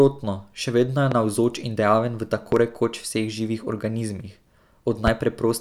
Nasprotno, še vedno je navzoč in dejaven v tako rekoč vseh živih organizmih, od